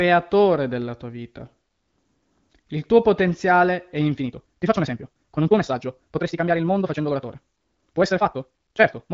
creatore della tua vita. Il tuo potenziale è infinito. Ti faccio un esempio. Con un tuo messaggio potresti cambiare il mondo facendo l'oratore. Può essere fatto? Certo, molti